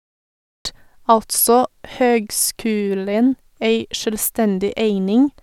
altså høgskulen ei sjølvstendig eining,